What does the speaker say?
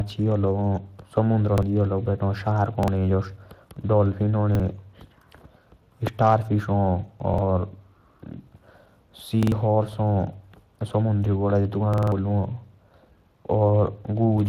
कीअची अलग ह। सामुंद्रांड़ अलग